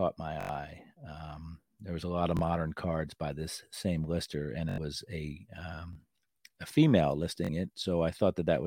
caught my eye. Um, there was a lot of modern cards by this same lister, and it was a um, a female listing it. So I thought that that